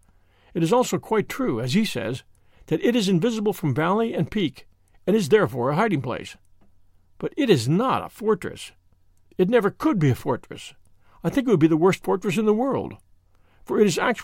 It is also quite true, as he says, that it is invisible from valley and peak, and is therefore a hiding place. But it is not a fortress. It never could be a fortress. I think it would be the worst fortress in the world for it is actually